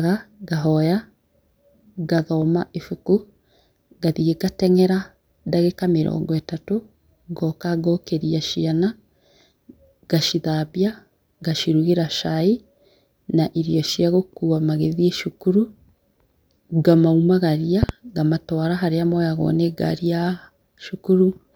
ngahoya, ngathomo ibuku, ngathiĩ ngateng'era ndagĩka mĩrongo ĩtatũ, ngoka ngokĩria ciana, ngacithambia, ngacirugĩra cai na irio cia gũkua magĩthiĩ cukuru. Ngamaumagaria, ngamatwara harĩa maigagwo nĩngari ya cukuru,